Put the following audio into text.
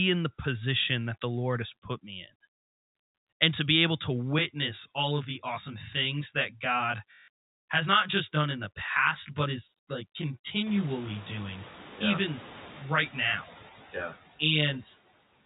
in the position that the Lord has put me in and to be able to witness all of the awesome things that God has not just done in the past, but is like continually doing, yeah. even right now. Yeah. And